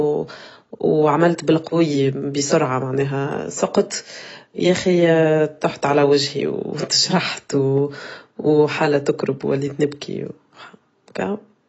وعملت بالقوية بسرعة معناها سقط يا أخي طحت على وجهي وتشرحت وحالة تقرب وليت نبكي كاهاو.